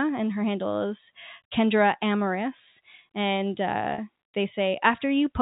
and her handle is Kendra Amaris, and uh, they say after you